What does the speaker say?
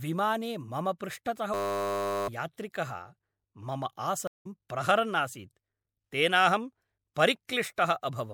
विमाने मम पृष्ठतः यात्रिकः मम आसनं प्रहरन् आसीत्, तेनाहं परिक्लिष्टः अभवम्।